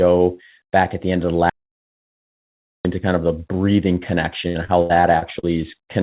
show back at the end of the last into kind of the breathing connection and how that actually is